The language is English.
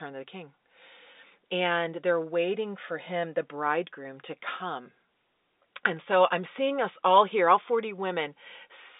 of the king and they're waiting for him, the bridegroom, to come. And so I'm seeing us all here, all 40 women,